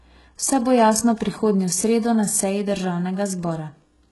Vse bo jasno prihodnjo sredo na seji državnega zbora.